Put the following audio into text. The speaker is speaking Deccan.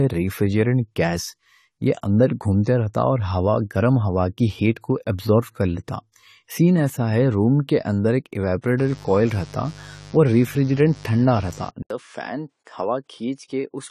ریفریجرنٹ گیس۔ یہ اندر گھومتا رہتا اور گرم ہوا کی ہیٹ کو ابزورب کر لیتا۔ سین ایسا ہے، روم کے اندر ایک ایواپوریٹر کوئل رہتا، وہ ریفریجرنٹ ٹھنڈا رہتا۔ جب فین ہوا کھیچ کے اُس